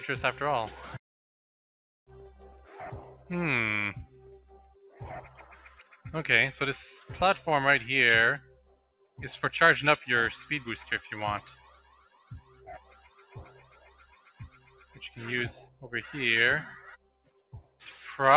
dangerous after all. Hmm. Okay, so this platform right here is for charging up your speed booster if you want. Which you can use over here. To